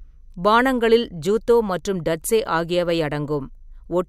பானங்களில் ஜூத்தோ மற்றும் டட்ஸே ஆகியவை அடங்கும்,